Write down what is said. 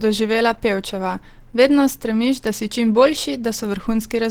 doživela Pevčeva: "Vedno stremiš, da si čim boljši, da so vrhunski